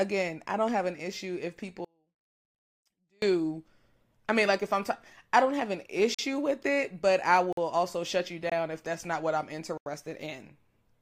again, I don't have an issue if people do. I mean, like if I'm, ta- I don't have an issue with it, but I will also shut you down if that's not what I'm interested in.